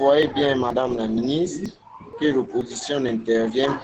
voyez bien, madame la ministre, que l’opposition n’intervient